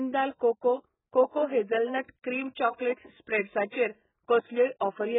Jindal cocoa cocoa hazelnut cream chocolate स्प्रेड्सा चेर कसल्योय ऑफरी